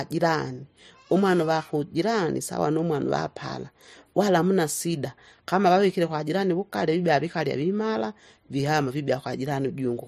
uvajirani, umwana uvakujirani sawa numwana uvapala, wala hamuna sida, kama vavikire kwajirani uwukale vibea aikalya vimara, vihama vibea kwajirani ujungi